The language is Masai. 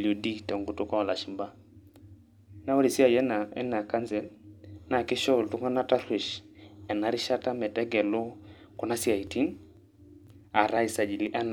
tenkutuk olashumpa. Na ore esiai ena council, na kisho iltung'anak tarruesh enarishata pegelu kuna siaitin, ataa ai sajili